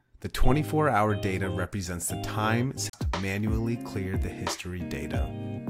the 24 hour data represents the time since last manually cleared the history data.